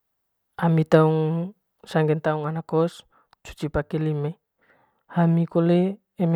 sange taung anak kos cuci pake lime hami kole eme